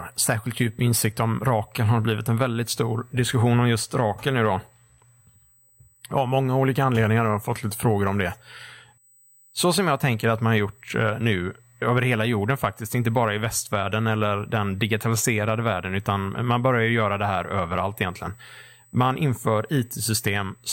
särskilt djup insikt om Rakel. har blivit en väldigt stor diskussion om just Rakel nu då. Av många olika anledningar har jag fått lite frågor om det. Så som jag tänker att man har gjort eh, nu över hela jorden faktiskt, inte bara i västvärlden eller den digitaliserade världen, utan man börjar ju göra det här överallt egentligen. Man inför IT-system